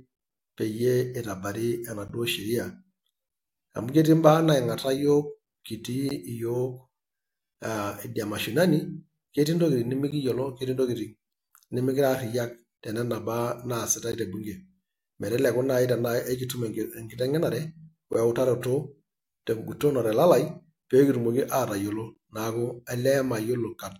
peyie eitabari enaduo sheriaa .amu ketii mbaa naingata yiok kitii iyiook aa idia mashinani ketii ntokitin nimiyiolo netii intokitin nimikira ariak tenena baa naasitai te bunge meteku nai tenaa ekitum enkitengenare oe utaroto tenguton otelalai pee kitumoki aatayiolo naaku olee mayiolo